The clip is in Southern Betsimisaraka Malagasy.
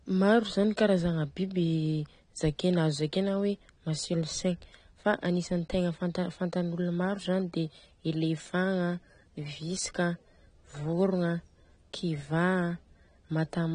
Maro zany karazagna biby zakena azo zakena hoe masilo segna. Fa agnisany tegna fantan'olona maro zany dia elefagna, vitsika, vorogna, kiva, matamana.